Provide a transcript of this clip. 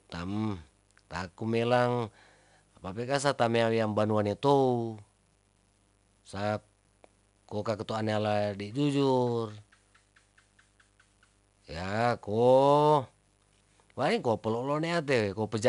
tam, takumelang apapi kasa temya weyang banua netu, sa kokatua neala di' jujur yaa koh waeng ko polo' loaten ko pejaga